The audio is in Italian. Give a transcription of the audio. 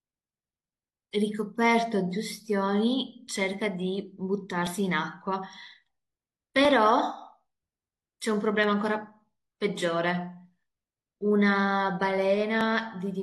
ricoperto di ustioni, cerca di buttarsi in acqua, però c'è un problema ancora peggiore. Una balena di